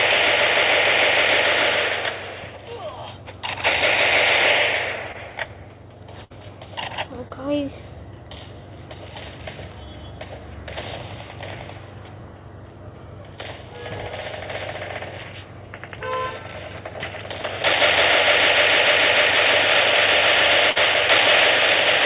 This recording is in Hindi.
guys.